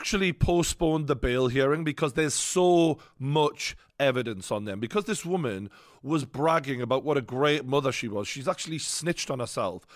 actually postponed the bail hearing because there's so much evidence on them. Because this woman was bragging about what a great mother she was, she's actually snitched on herself